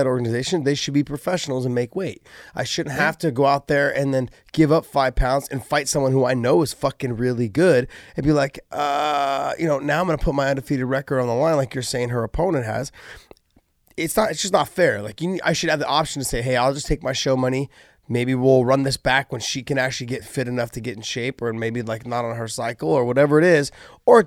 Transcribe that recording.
that organization, they should be professionals and make weight. I shouldn't have to go out there and then give up five pounds and fight someone who I know is fucking really good and be like, uh, you know, now I'm going to put my undefeated record on the line, like you're saying her opponent has. It's not. It's just not fair. Like you, I should have the option to say, hey, I'll just take my show money maybe we'll run this back when she can actually get fit enough to get in shape or maybe like not on her cycle or whatever it is or